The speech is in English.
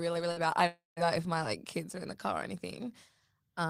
really bad. I that if my like kids are in the car or anything.